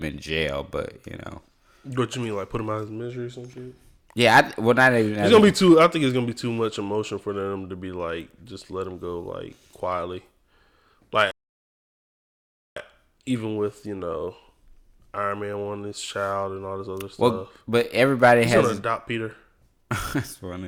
in jail, but you know. What you mean, like put him out of his misery or some shit? Yeah, I, well, not even. It's gonna be too. I think it's gonna be too much emotion for them to be like, just let him go like quietly, like even with you know, Iron Man wanting his child and all this other stuff. but everybody He's has gonna adopt Peter. That's funny.